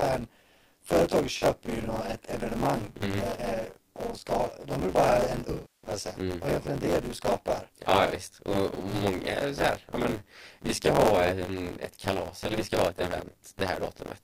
en Företaget köper ju ett evenemang mm. eh, eh och ska ha, de vill bara ha en upplevelse mm. och egentligen det du skapar. Ja, ja visst och, och många är så här, ja men vi ska ha en, ett kalas eller vi ska ha ett event det här datumet.